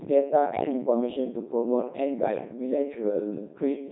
data and information to promote and guide bilateral trade